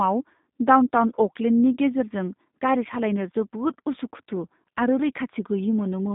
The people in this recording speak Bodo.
डाउनटाउन अ'कलेन्डनि गेजेरजों गारि सालायनो जोबोद उसु खुथु आरो रैखाथि गैयै मोनोमोन।